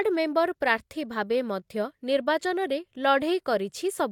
member ପ୍ରାର୍ଥୀ ଭାବେ ମଧ୍ୟ ନିର୍ବାଚନରେ ଲଢ଼େଇ କରିଛି